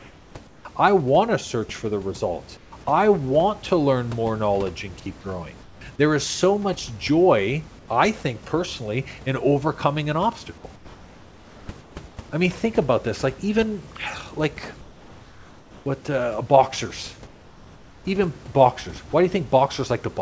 I want to search for the result. I want to learn more knowledge and keep growing. There is so much joy, I think personally, in overcoming an obstacle. I mean, think about this. Like, even like what uh, boxers, even boxers. Why do you think boxers like to